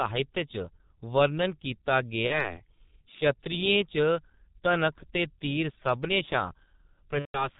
साहित्य च वर्णन कीता गेआ क्षत्रियें च धनख ते तीर सभनें शा प्रशंसनीय